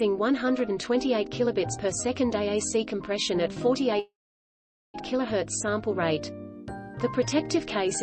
128 kilobits per second AAC compression at 48 kHz sample rate. The protective case